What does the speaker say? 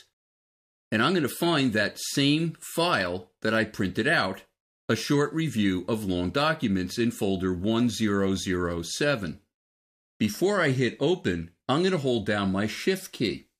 and I'm going to find that same file that I printed out, a short review of long documents in folder 1007. Before I hit Open, I'm going to hold down my Shift key.